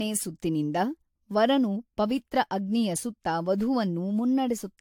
ಸುತ್ತಿನಿಂದ, ವರನು ಪವಿತ್ರ ಅಗ್ನಿಯ ಸುತ್ತ ವಧುವನ್ನು ಮುನ್ನಡೆಸುತ್ತಾನೆ.